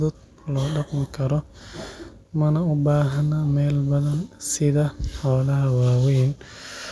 loo dhaqmi karo, mana u baahna meel badan sida xoolaha waaweyn.